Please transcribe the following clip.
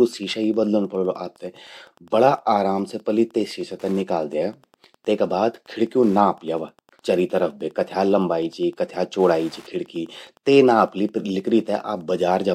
शीशा ही बदलण पणौलू आपते। बड़ा आरामा से पलि ते शीशा ते निकाल द्यया। तेका बाद खिड़क्यू नाप ल्यवा, चारि तरफ बे कथ्या लंबाई चि, कथ्या चौड़ाई चि खिड़की। ते नाप लिकरी ते आप बजार